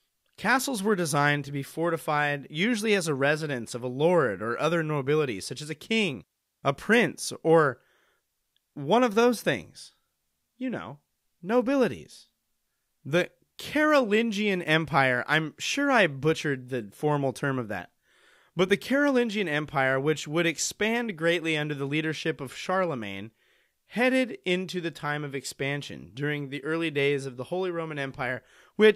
Castles were designed to be fortified usually as a residence of a lord or other nobility, such as a king, a prince, or one of those things. You know, nobilities. The Carolingian Empire, I'm sure I butchered the formal term of that, but the Carolingian Empire, which would expand greatly under the leadership of Charlemagne, headed into the time of expansion during the early days of the Holy Roman Empire, which,